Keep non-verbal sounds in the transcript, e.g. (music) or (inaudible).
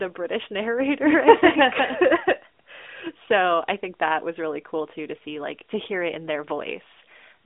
a British (laughs) narrator. I think. (laughs) so I think that was really cool too to see, like, to hear it in their voice,